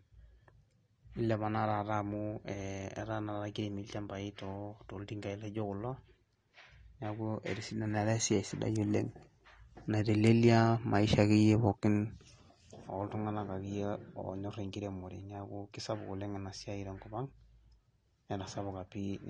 Iilepa na taata amuu etaa naa taata keiremi ilchambai toltinkai laijo kulo, niaku etisidana etaa esiai sidai oleng naitelelia maisha akeyie oltung'anak oltung'anak akeyie onyor enkiremore niaku kaisapuk oleng eena siai tenkop ang netasapuka pii